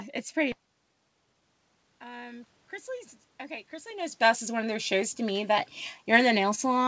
it's pretty um, Chrisley's okay. Chrisley knows best is one of those shows to me that you're in the nail salon